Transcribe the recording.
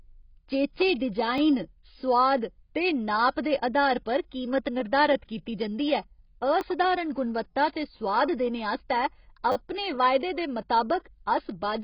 चेचे डिज़ाइन, सोआद ते नाप दे अधार पर कीमत निर्धारत कीती जंदी ऐ। असधारण गुणवत्ता ते सोआद देने आस्तै अपने वायदे दे मताबक अस बाजब